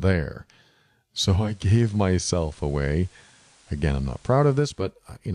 there. So I gave myself away. Again, I'm not proud of this, but uh, you